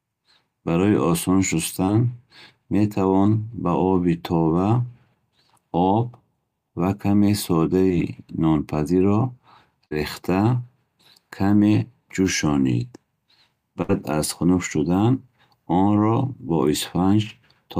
Барои осон шустан, метавон ба оби тоба об ва каме содаи нонпазиро рехта, каме ҷӯшонид. Баъд аз хунук шудан, онро бо исфанҷ